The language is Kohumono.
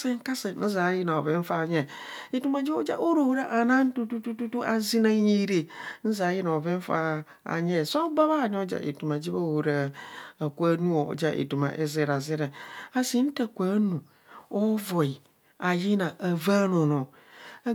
kasen zia yina bhoven faa nye. etoma joja orora anang tutu azena hinyire. nzia yina bhoven faa nye. so baa ni aja etoma je bha ahora hakubha nwe. oja etoma exerszeree asi nta kubha nu ovoi ayina avaana anoo